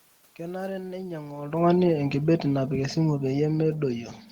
kenare neinyangu oltungani enkibeti napik esimu peyie medoyio